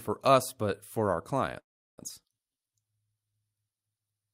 for us, but for our clients.